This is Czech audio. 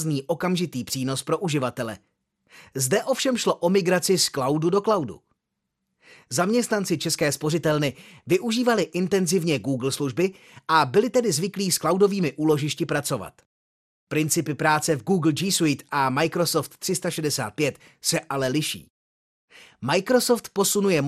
okamžitý přínos pro uživatele. Zde ovšem šlo o migraci z cloudu do cloudu. Zaměstnanci České spořitelny využívali intenzivně Google služby a byli tedy zvyklí s cloudovými úložišti pracovat. Principy práce v Google G Suite a Microsoft 365 se ale liší. Microsoft posunuje